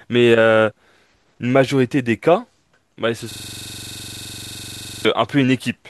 mais euh, une majorité des cas, bah, ils se sentent euh, un peu une équipe.